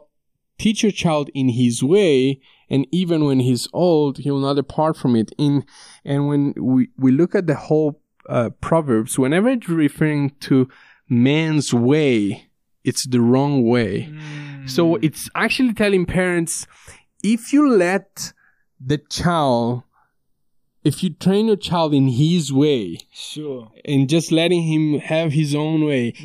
teach your child in his way and even when he's old he will not depart from it in and when we, we look at the whole uh, proverbs whenever it's referring to man's way it's the wrong way mm. so it's actually telling parents if you let the child if you train your child in his way sure and just letting him have his own way mm.